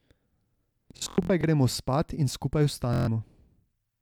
Skupaj gremo spat in skupaj vstanemo.